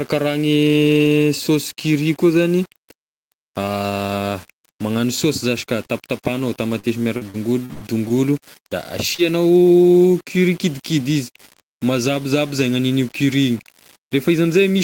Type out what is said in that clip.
fikarakara ny sôsy curry koa zagny magnano sôsy zashy ka tapatapahagnao tamatesy miara dongolo dongolo da asiagnao curry kidikidy izy, mazabozabo zay gn'anine curry igny, rehefa izy amizay misy